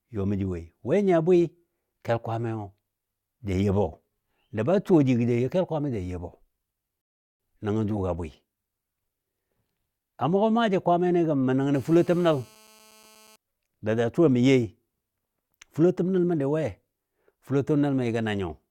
yɔmɔ jə woi. We nyi a bwɨɨ kel Kwaammai jə you bɔ. Nəbɔ a suwaji gɔ ja you kel kwaammai ja yɔ bɔ. Nəngɔ jʊgɔ a bwɨɨ. A mʊgɔ maaji Kwaammai ni gəm mə nəngən nə fulotəm nəl, da ja suwa mə youi. Fulotəm nəl məndɨ we, fulotəm nəl mi gənanyo